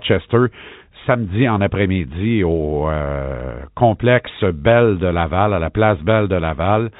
Rochester samedi en après-midi au euh, complexe Belle de Laval, à la place Belle de Laval.